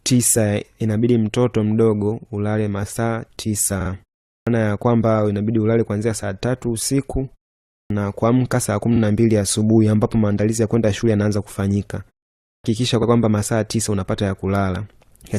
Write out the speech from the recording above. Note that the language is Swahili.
tisa inabidi mtoto mdogo ulale masaa tisa maana ya kwamba inabidi ulale kuanzia saa tatu usiku na kuamka saa kumi na mbili asubuhi ambapo maandalizi ya kwenda shule yanaanza kufanyika kuhakikisha kwamba masaa tisa unapata ya kulala